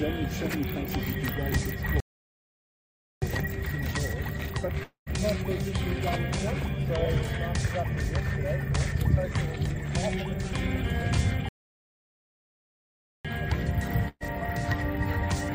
2020.